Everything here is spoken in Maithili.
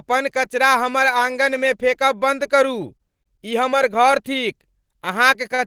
अपन कचरा हमर आँगनमे फेकब बन्द करू। ई हमर घर थीक , अहाँक